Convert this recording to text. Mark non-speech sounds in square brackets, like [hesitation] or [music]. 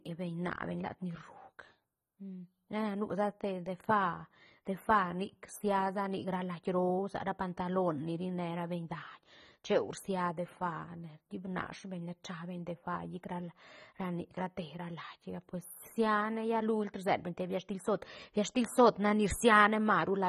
nibeñ nabeñ lat ni ruj [hesitation] lla na nusa te defá defá nic rsia sa nic la lait roo sa ra pantalon ni ri nerabeñ daiñ cheu rsia defáne rdiip nash beñ ne rcha beñ defá llic ra la ra nic ra te ra lait ga pues rsiane lla luutl rselbeñ te biash til zoot biash til zoot nac ni rsiane maru la